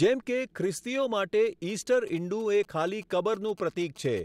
જેમ કે, ખ્રિસ્તીઓ માટે, ઇસ્ટર ઈંડું એ ખાલી કબરનું પ્રતીક છે.